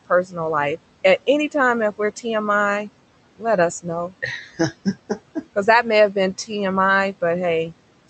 personal life. At any time, if we're TMI, let us know. Because that may have been TMI, but hey,